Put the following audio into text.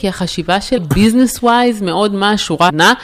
החשיבה שלהם מאוד ביזנס ווייז, מאוד מה השורה התחתונה.